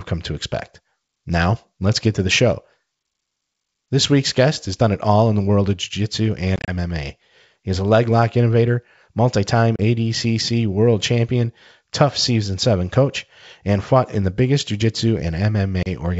have come to expect. Now, let's get to the show. This week's guest has done it all in the world of Jiu Jitsu and MMA. He is a leg lock innovator, multi time ADCC world champion, TUF season 7 coach, and fought in the biggest jiu jitsu and MMA